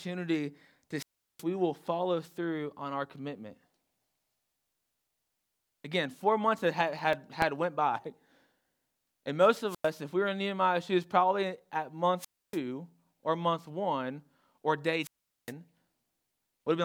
opportunity to we will follow through on our commitment. Again, four months had, had, had went by. And most of us, if we were in Nehemiah's shoes, probably at month two or month one or day would have been